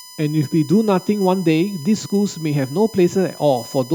and if we do nothing one day these schools may have no places at all for those